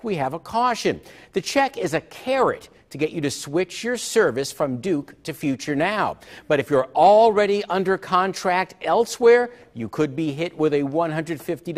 we have a caution. The check is a carrot to get you to switch your service from Duke to Future Now. But if you're already under contract elsewhere, you could be hit with a $150